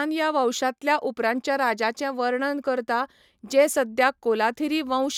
ह्या वंशांतल्या उपरांतच्या राजांचें वर्णन करता, जे सद्या कोलाथिरी वंश